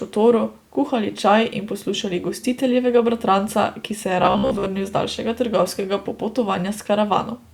šotoru, kuhali čaj in poslušali gostiteljevega bratranca, ki se je ravno vrnil z daljšega trgovskega popotovanja s karavano.